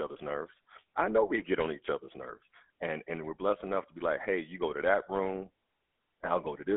other's nerves. I know we get on each other's nerves, and and we're blessed enough to be like, hey, you go to that room, I'll go to